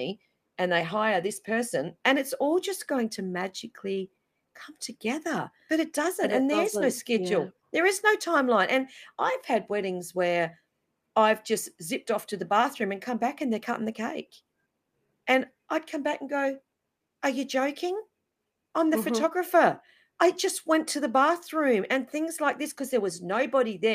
and they hire this person and it's all just going to magically come together. But it doesn't. it and there's doesn't. no schedule, yeah. there is no timeline. And I've had weddings where I've just zipped off to the bathroom and come back and they're cutting the cake. And I'd come back and go, Are you joking? I'm the mm-hmm. photographer. I just went to the bathroom and things like this because there was nobody